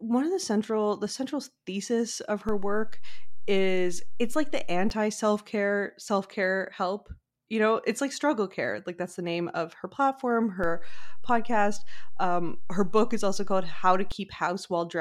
one of the central the central thesis of her work is it's like the anti self-care self-care help you know it's like struggle care like that's the name of her platform her podcast um, her book is also called how to keep house while